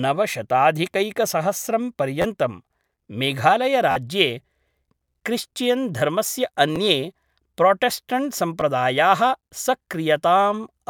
नवशताधिकैकसहस्रं पर्यन्तं मेघालयराज्ये क्रिश्चियन्धर्मस्य अन्ये प्रोटेस्टण्ट्सम्प्रदायाः सक्रियताम्